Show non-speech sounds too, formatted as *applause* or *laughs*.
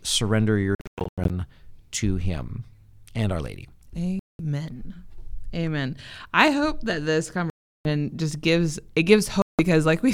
surrender your children to Him and Our Lady. Amen. Amen. I hope that this conversation just gives it gives hope because, like we *laughs*